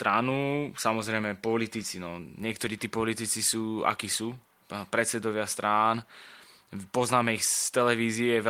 stranu, samozrejme politici, no, niektorí tí politici sú, akí sú, eh, predsedovia strán, poznáme ich z televízie,